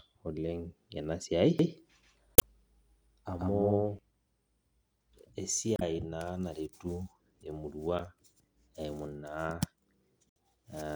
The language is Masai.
oleng inasiai amu esiai na naretu emurua eimu na